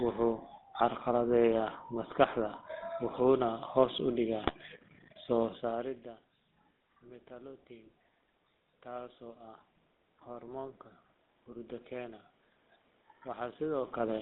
wuxuu carqaladeeyaa maskaxda wuxuuna hoos u dhigaa soo saaridda melatonin, taasoo ah hormoonka hurdo keena. Waxaa sidoo kale